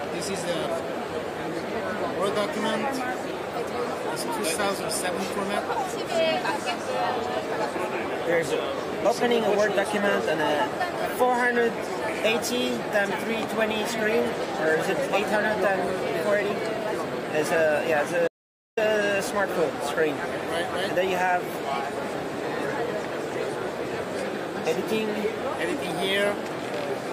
this is the word document. 2007 format. There's opening a Word document and a 480 times 320 screen, or is it 800 times 480? It's a yeah, it's a a smartphone screen. And then you have editing, editing here.